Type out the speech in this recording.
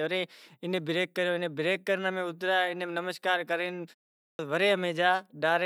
اینے بریک کرائی سوٹھے نمونے خوشیکری وڑے مندر ماہ بریک کریو وڑے امیں گیا